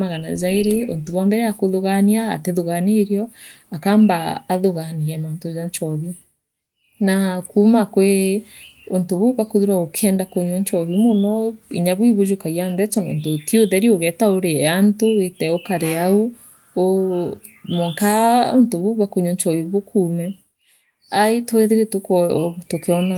magana jairi, untu bwa mbere akuthugania atithugania irio akamba athuganie mantu ja nchoabi naa kuma kii unto bau bwa kwithirwa ukienda konywa nchoobo, mori inya bui ibujukagia mbecha nonto ti uthen oou ugeeta uree antu, wite urare au, uu, mwarika untu bou bwa kunyua nchoobu bokuume. Itwithiritwe tukiona